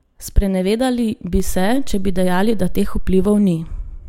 Sprenevedali bi se, če bi dejali, da teh vplivov ni.